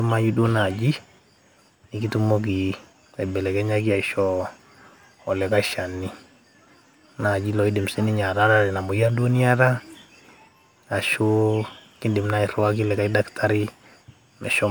kidimayu duo naaji nikitumoki aibelekenyaki aishoo olikae shani naa loidim sininye atarare ina moyian duo niata ashu kindim naa airriwaki likae daktari meshomo